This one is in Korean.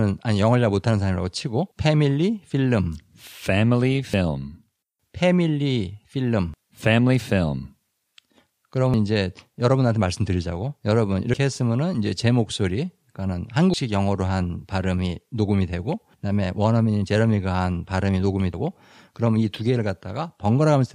아니 영어를 잘 못하는 사람이라고 치고 family film. Family film. Family film. Family film. Family film. 그러면 이제 여러분한테 말씀드리자고 여러분 이렇게 했으면은 이제 제 목소리 그러니까는 한국식 영어로 한 발음이 녹음이 되고 그다음에 원어민인 제러미가 한 발음이 녹음이 되고 그러면 이 두 개를 갖다가 번갈아 가면서